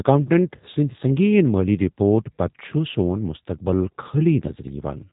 Accountant سٕندۍ سنگین مٲلی رپورٹ پتہٕ چھ سون مستقبل خٲلی نظر یوان۔